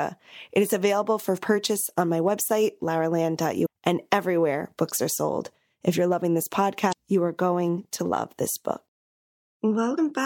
It is available for purchase on my website, laraland.us, and everywhere books are sold. If you're loving this podcast, you are going to love this book. Welcome